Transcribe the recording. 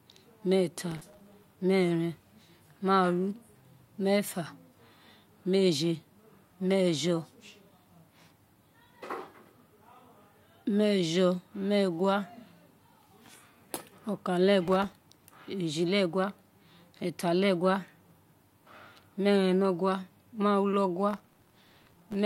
meeta, meeren, maaru, meefa méeje, méèjo, méèsan, méègua meejo, meegua, okan-le-egua, eji-le-egua, eta te-egua meeren-le-ogua, maaru-le-ogua